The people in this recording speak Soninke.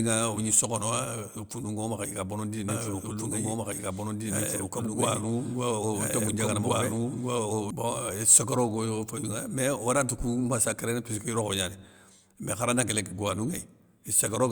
ogni sokhono wa euuh founou nŋo makha iga bonondindi, founou nkhoulou nŋéy éuuh kom gouwanou, ouro o tébou ndiagana mokhobé, bon séguero go go o féyounŋa, mé oranta kou massacréné puisski rokho gnani, mé kharan nda nké lénki gouwanou nŋéy, issagaro